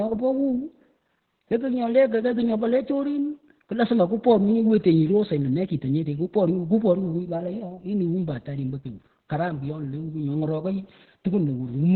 nyohkapah wuwh eekinyoleh kekeh ekanyoleh chorin klasima kuponyih iwetenyih irosah lah nee kitah nyetenyih kuporunyi kuporuh kukiypah leh kukiy nyoh ngarokay tukwun lewur mukah